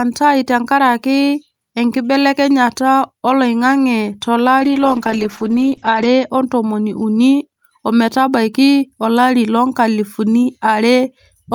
plaanaatai tenkaraki enkibelekenyata oloing'ang'e to lari loonkalifuni are otomon ookuni metabaiki olari loonkalifuni are